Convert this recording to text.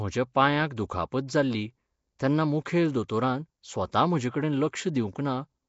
म्हज्या पांयाक दुखापत जाल्ली तेन्ना मुखेल दोतोरान स्वता म्हजेकडेन लक्ष दिवंक ना